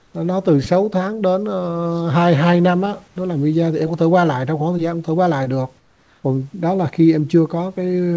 nó nó từ 6 tháng đến uh, 2 2 năm á đó là visa thì em có thể qua lại trong khoảng thời gian em có thể qua lại được còn đó là khi em chưa có cái